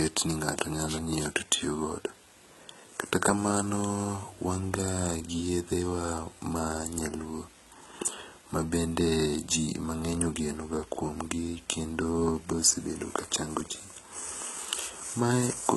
ni ngato nyalo ngiewo to tiyo godo. Kata kamano wan ga gi yedhe wa ma nyaluo ma bende ji mangeny ogeno ga kuom ji keto osebedo ka chango ji. Ma